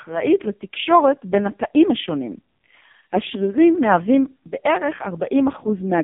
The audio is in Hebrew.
ואחראית לתקשורת בין התאים השונים. השרירים מהווים בערך 40%